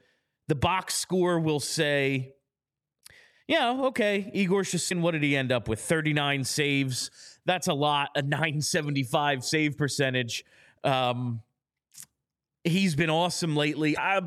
the box score will say, yeah, okay, Igor Shesterkin, what did he end up with? 39 saves. That's a lot, a 975 save percentage. Um, he's been awesome lately. I, I,